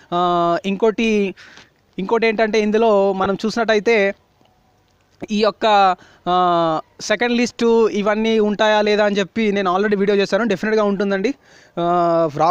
ఇంకోటి ఇంకోటి ఏంటంటే ఇందులో మనం చూసినట్టయితే ఈ యొక్క సెకండ్ లిస్టు ఇవన్నీ ఉంటాయా లేదా అని చెప్పి నేను ఆల్రెడీ వీడియో చేశాను డెఫినెట్గా ఉంటుందండి